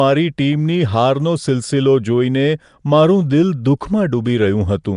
મારી ટીમની હારનો સિલસિલો જોઈને મારું દિલ દુઃખમાં ડૂબી રહ્યું હતું.